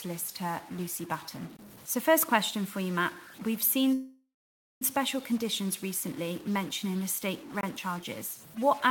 solicitor, Lucy Batten. So, first question for you, Matt. We've seen special conditions recently mentioning estate rent charges. What